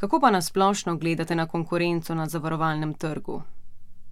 Kako pa na splošno gledate na konkurenco na zavarovalnem trgu?